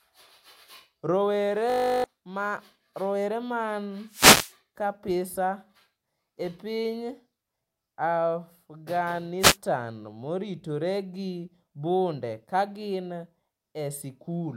Rowere man Kapisa, e piny Afghanistan moritore gi bunde ka gin e sikul